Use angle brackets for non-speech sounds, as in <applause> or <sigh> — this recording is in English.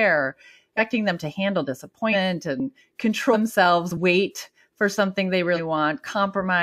share, expecting them to handle disappointment and <laughs> control themselves, wait for something they really want, compromise,